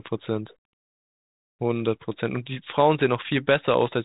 Prozent. 100 Prozent. Und die Frauen sehen noch viel besser aus als